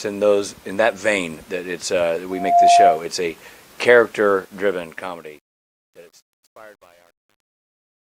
in those in that vein that it's uh, we make this show. It's a character-driven comedy that is inspired by our experiences at conventions, but